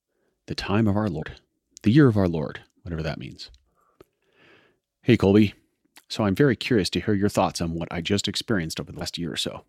the time of our Lord, the year of our Lord, whatever that means. Hey, Colby. So I'm very curious to hear your thoughts on what I just experienced over the last year or so.